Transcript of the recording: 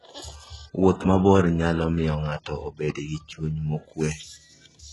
Wuoth mabor nyalo miyo ng'ato obed gi chuny mokuwe.